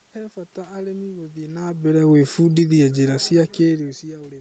He bata arĩmi gũthiĩ na mbere gwĩbundithia njĩra cia kĩrĩu cia ũrĩmi.